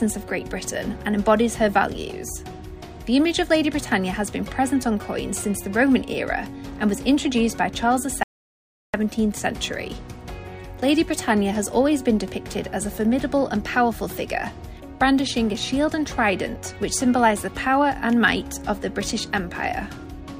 of Great Britain and embodies her values. The image of Lady Britannia has been present on coins since the Roman era and was introduced by Charles II 17th century. Lady Britannia has always been depicted as a formidable and powerful figure, brandishing a shield and trident which symbolise the power and might of the British Empire.